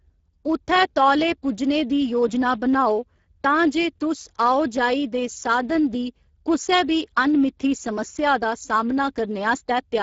उत्थै तौले पुज्जने दी योजना बनाओ तां जे तुस आओजाई दे साधन दी कुसै बी अनमिथी समस्या दा सामना करने आस्तै